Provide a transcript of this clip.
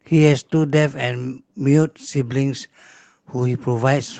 he has two deaf and mute siblings who he provides